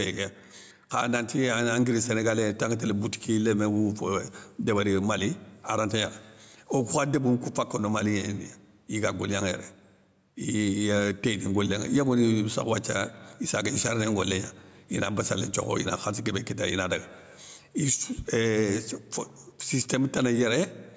kéya, kha nanti anguiri sénégalien tanŋe télé boutiki lémé nŋwoufeu débéri mali, aranta gnana okou kha débou kou fakona malieni gna iga golignanŋa yéré, iii iya téni ngolignanŋa, yogoni dou sakh wathia, issagué jardin ngolé gna, ina bassalé nthiokho ina khalssi guébé kita ina daga, issou, éééeeh systéme tanaye yéré,